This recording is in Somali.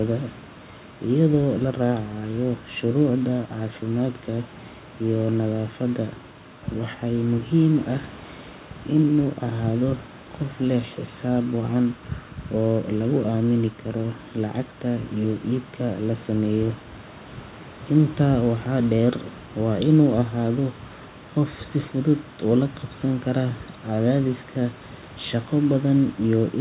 iyadoo la raacayo shuruucda caafimaadka iyo nadaafadda. Waxaa muhiim ah inuu ahaado qof leh xisaab wacan oo lagu aamini karo lacagta iyo iibka la sameeyo. Intaa waxaa dheer, waa inuu ahaado qof si fudud ula qabsan kara cadaadiska shaqo badan iyo